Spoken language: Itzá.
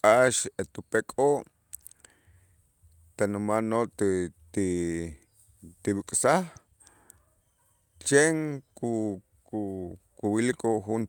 kax etu pek'oo' tan umanoo' ti- ti- ti b'äk'saj chen ku- ku- kuwilikoo' juntuu